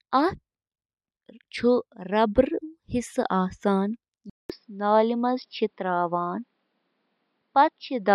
oven چُھ کھین پکنہٕ تہٕ نمی ہٹاونہٕ خٲطرٕ مُنٲسِب درجہ حرارت، نمی تہٕ گرمی